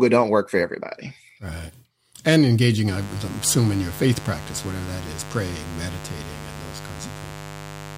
don't work for everybody. Right. And engaging, i assume, assuming, your faith practice, whatever that is, praying, meditating, and those kinds of things